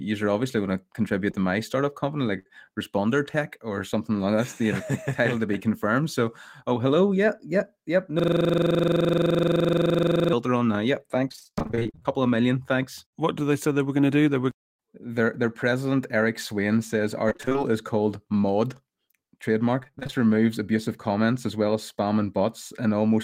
you're obviously going to contribute to my startup company, like Responder Tech or something along like that. That's the title to be confirmed. So, oh, hello, yeah, yeah, yep, yeah, no filter on now. Yep, yeah, thanks. That'll be a couple of million. Thanks. What do they say they were going to do? They were. Their, their president Eric Swain says our tool is called Mod trademark. This removes abusive comments as well as spam and bots in almost